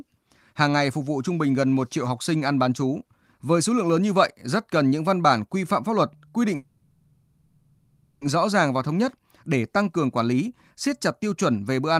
Hàng ngày phục vụ trung bình gần 1 triệu học sinh ăn bán trú. Với số lượng lớn như vậy, rất cần những văn bản quy phạm pháp luật quy định rõ ràng và thống nhất để tăng cường quản lý, siết chặt tiêu chuẩn về bữa ăn